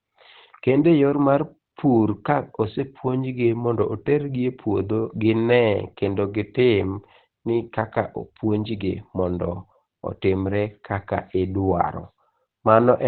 Kendo eyo mar pur ka, osepuonjgi mondo otergi e puodho gine kendo gitim ni kaka ni kaka opuonjgi mondo otimre kaka idwaro. Mano